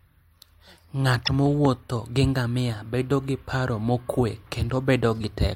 Ng'at mowuotho gi ngamia bedo gi paro mokwe kendo bedo gi teko.